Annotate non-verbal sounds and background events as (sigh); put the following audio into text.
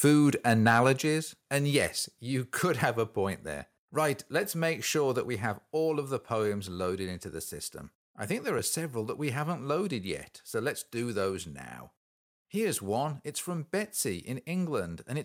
food analogies. And yes, you (laughs) could have a point there. Right, let's make sure that we have all of the poems loaded into the system. I think there are several that we haven't loaded yet, so let's do those now. Here's one. It's from Betsy in England, and it's